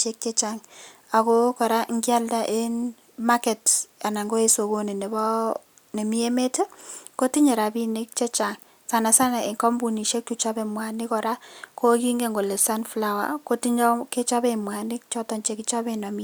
chechang ako koraa ingialda en market anan ko en sokono Nebo Nemo emet ko tinye rabinik chechang sanasana en kambunishek xhechobe mwanik koraa kokingen Kole sunflower kechoben mwanik Che choton chekichoben